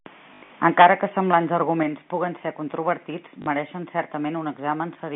Encara que semblants arguments puguen ser controvertits, mereixen certament un examen